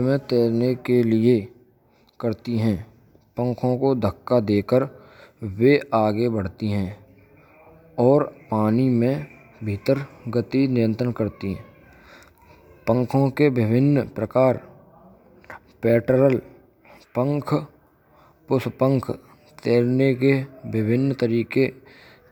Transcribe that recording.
mein tairane ke lie karatee hain pankhon ko dhakka dekar vah aage badhatee hain. Aur paanee mein bheetar gati niyantran karate hain pankhon ke vibhinn prakaar pitr pankh, pushpankh. Pankh tairane ke vibhinn tareeke